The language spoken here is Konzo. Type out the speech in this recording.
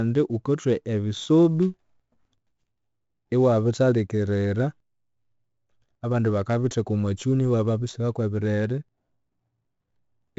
ghukathwa ebisubi iwabithalikirira, abandi bakabitheka omwakyuna ibabiswika kwebirere,